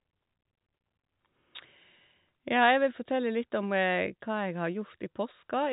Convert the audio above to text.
Ja, jeg vil fortelle litt om hva jeg har gjort i påska